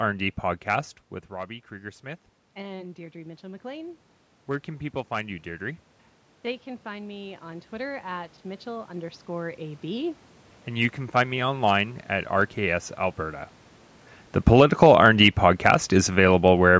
R&D Podcast with Robbie Krieger-Smith. And Deirdre Mitchell-McLean. Where can people find you, Deirdre? They can find me on Twitter at Mitchell underscore AB. And you can find me online at RKS Alberta. The Political R&D Podcast is available wherever